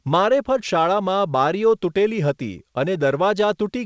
મારેફત શાળામાં બારીઓ તૂટેલી હતી અને દરવાજા તૂટી